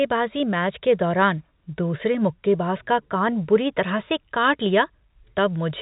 मुक्केबाजी मैच के दौरान दूसरे मुक्केबाज का कान बुरी तरह से काट लिया तब मुझे